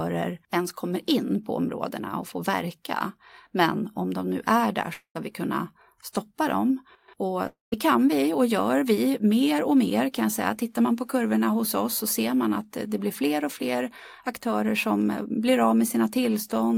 aktörer ens kommer in på områdena och får verka. Men om de nu är där så vi kunna stoppa dem. Och kan vi och gör vi mer och mer kan jag säga. Tittar man på kurvorna hos oss så ser man att det blir fler och fler aktörer som blir av med sina tillstånd